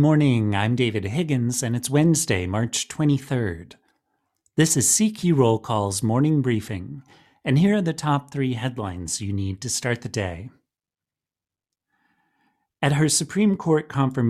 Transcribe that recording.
morning, I'm David Higgins, and it's Wednesday, March 23rd. This is CQ Roll Call's morning briefing, and here are the top three headlines you need to start the day. At her Supreme Court confirmation